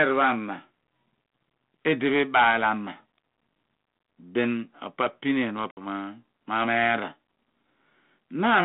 pho ana idipho ibaal ana bin ofo apinieeny pho ma meera na